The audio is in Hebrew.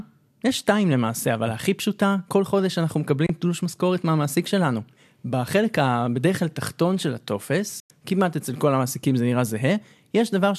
יש שתיים למעשה, אבל הכי פשוטה, כל חודש אנחנו מקבלים תלוש משכורת מהמעסיק שלנו. בחלק ה... בדרך כלל תחתון של הטופס, כמעט אצל כל המעסיקים זה נראה זהה, יש דבר